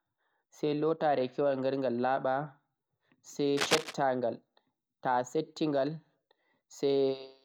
sai lotangal sai kuma shettangal. Ta'a settingal